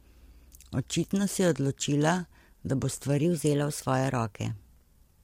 Očitno se je odločila, da bo stvari vzela v svoje roke.